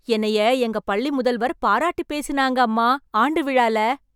என்னைய எங்க பள்ளிமுதல்வர் பாராட்டி பேசுனாங்க, அம்மா ஆண்டு விழால!